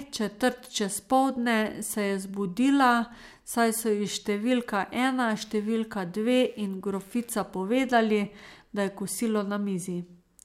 četrt čez poldne, se je zbudila, saj so ji številka ena, številka dve in grofica povedali, da je kosilo na mizi.